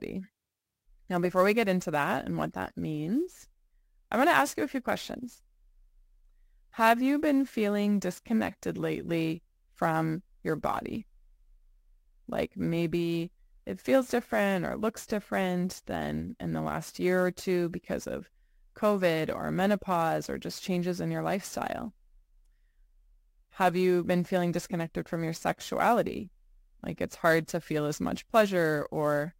Now, before we get into that and what that means, I'm going to ask you a few questions. Have you been feeling disconnected lately from your body? Like maybe it feels different or looks different than in the last year or two because of COVID or menopause or just changes in your lifestyle? Have you been feeling disconnected from your sexuality? Like it's hard to feel as much pleasure, or